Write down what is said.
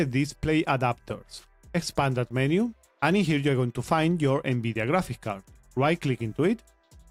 display adapters expand that menu, and in here you're going to find your NVIDIA graphic card. Right click into it